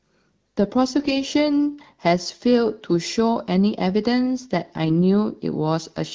the prosecution has failed to show any evidence that I knew it was a